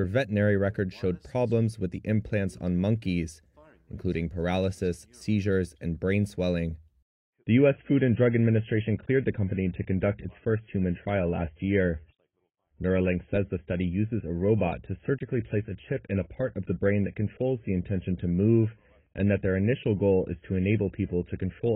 veterinary records showed problems with the implants on monkeys, including paralysis, seizures, and brain swelling. The U.S. Food and Drug Administration cleared the company to conduct its first human trial last year. Neuralink says the study uses a robot to surgically place a chip in a part of the brain that controls the intention to move, and that their initial goal is to enable people to control